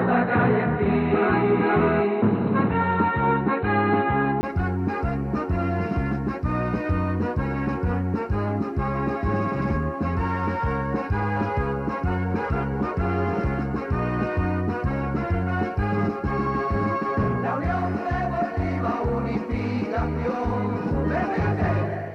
que El amor